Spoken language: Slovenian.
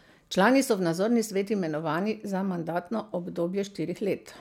Člani so v nadzorni svet imenovani za mandatno obdobje štirih let.